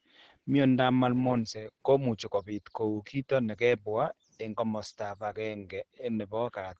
Miondop malmoense komuchi kobit kou kiit nekebwa eng' komasta agenge nebo katit